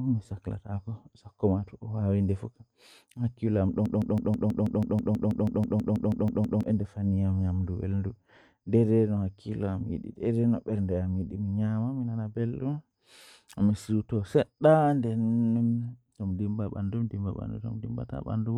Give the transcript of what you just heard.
kafooje ɓe, yaafa ɓe njogi saɗde e heɓuɓe. Warti wondi kaɓɓe njahi waɗtuɗe ko wi'a e waɗtude.